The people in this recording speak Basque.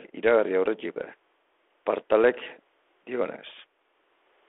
iragarri aurretik ere, Partalek dioenez.